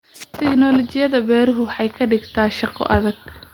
Tiknoolajiyada beeruhu waxay ka dhigtaa shaqo adag.